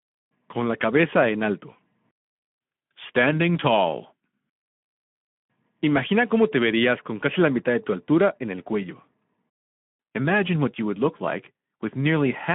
Con la cabeza en alto. Standing tall. Imagina cómo te verías con casi la mitad de tu altura en el cuello. Imagine what you would look like with nearly half